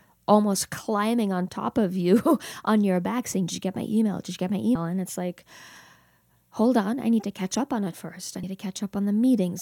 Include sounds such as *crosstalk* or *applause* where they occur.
almost climbing on top of you *laughs* on your back saying, Did you get my email? Did you get my email? And it's like, Hold on, I need to catch up on it first. I need to catch up on the meetings.